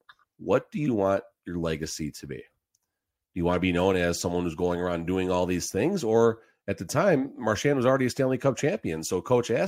what do you want your legacy to be? Do you want to be known as someone who's going around doing all these things? Or at the time, Marchand was already a Stanley Cup champion. So coach asked